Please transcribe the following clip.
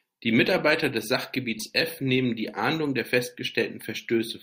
Die Mitarbeiter des Sachgebiets F nehmen die Ahndung der festgestellten Verstöße